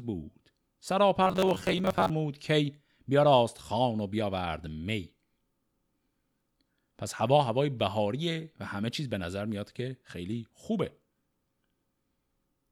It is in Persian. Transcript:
بود سراپرده و خیمه فرمود کی بیا راست خان و بیاورد می پس هوا هوای بهاریه و همه چیز به نظر میاد که خیلی خوبه